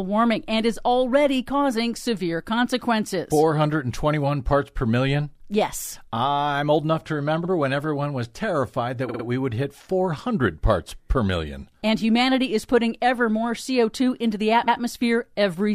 warming and is already causing severe consequences. 421 parts per million? Yes. I'm old enough to remember when everyone was terrified that we would hit 400 parts per million. And humanity is putting ever more CO2 into the atmosphere every